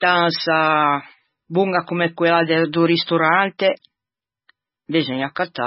pittansa boña comme quella de do ristorante, beseugna cattâ